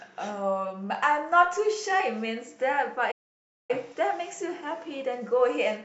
um but I'm not too sure it means that but if that makes you happy then go ahead and